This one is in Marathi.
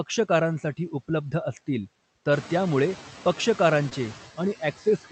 पक्षकारांसाठी उपलब्ध असतील तर त्यामुळे पक्षकारांचे आणि ॲक्सेस